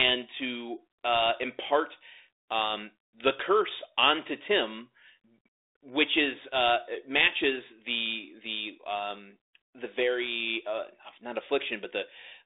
and to uh, impart um, the curse onto Tim, which is uh, matches the the um, the very uh, not affliction, but the